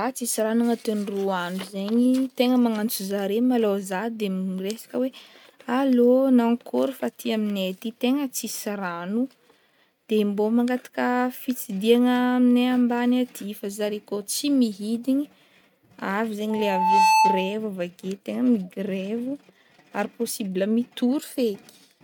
tsisy rano agnatin'ny roa andro zegny, tegna magnantso zare malô zaho, de miresaka hoe: Allô, nankôry fa ety amignay aty tegna tsisy rano, de mbô mangataka fitsidihana aminay ambany aty, fa zareo ko tsy mihidigny, avy zegny le hiavian'ny grevy, tegna migrevy ary possible mitohy feky.